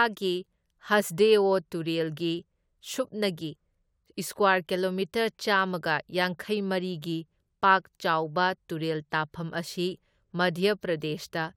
ꯖꯤꯂꯥꯒꯤ ꯍꯁꯗꯦꯑꯣ ꯇꯨꯔꯦꯜꯒꯤ ꯁꯨꯞꯅꯒꯤ ꯢꯁꯀ꯭ꯋꯔ ꯀꯤꯂꯣꯃꯤꯇꯔ ꯆꯥꯝꯃꯒ ꯌꯥꯡꯈꯩꯃꯔꯤꯒꯤ ꯄꯥꯛ ꯆꯥꯎꯕ ꯇꯨꯔꯦꯜ ꯇꯥꯐꯝ ꯑꯁꯤ ꯃꯙ꯭ꯌ ꯄ꯭ꯔꯗꯦꯁꯇ